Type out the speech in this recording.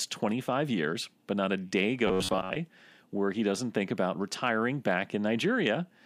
25 years, but not a day goes by where he doesn't think about retiring back in Nigeria.